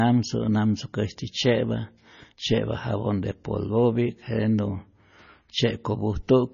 namtzu namtzukäsy tzye'pa, tzyepa jabon de polvopi'k, jenä tzye'kopujtu'kap,